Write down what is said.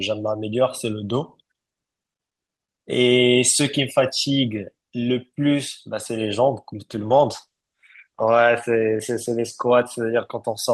je m'améliore, c'est le dos. Et ce qui me fatigue le plus, bah, c'est les jambes, comme tout le monde. Ouais, c'est, c'est, c'est les squats, c'est-à-dire quand on sort